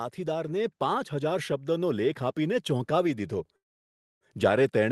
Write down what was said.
સાથીદારને પાંચ હજાર શબ્દનો લેખ આપીને ચોંકાવી દીધો જ્યારે તેણે